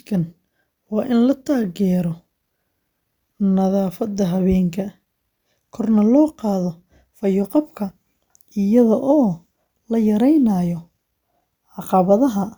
waa in la taageero nadaafadda haweenka, korna loo qaado fayo-qabka, iyadoo la yareynayo caqabadaha